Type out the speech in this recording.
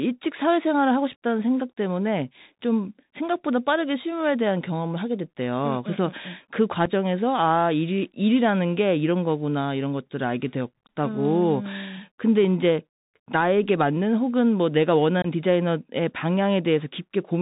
일찍 사회생활을 하고 싶다는 생각 때문에 좀 생각보다 빠르게 실무에 대한 경험을 하게 됐대요. 음, 음, 그래서 음, 음, 그 과정에서 아 일이 일이라는 게 이런 거구나 이런 것들을 알게 되었다고. 음. 근데 이제 나에게 맞는 혹은 뭐 내가 원하는 디자이너의 방향에 대해서 깊게